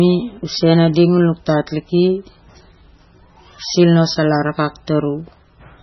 i sen ading i nos alar liki